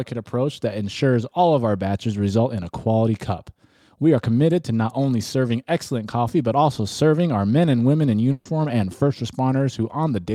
approach that ensures all of our batches result in a quality cup we are committed to not only serving excellent coffee, but also serving our men and women in uniform and first responders who, on the